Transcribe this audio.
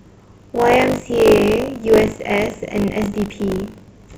Y M C A U S S and S D P